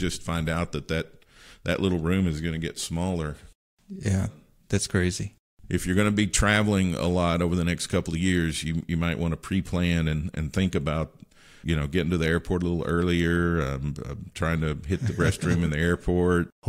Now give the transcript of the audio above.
just find out that that that little room is going to get smaller. Yeah, that's crazy. If you're going to be traveling a lot over the next couple of years, you you might want to pre-plan and and think about you know, getting to the airport a little earlier. Um, I'm um, trying to hit the restroom in the airport.